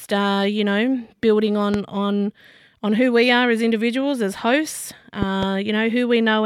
uh, you know building on on on who we are as individuals as hosts uh, you know who we know